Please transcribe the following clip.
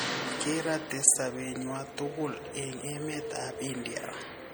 kerate sobenywan tukul en emet ab India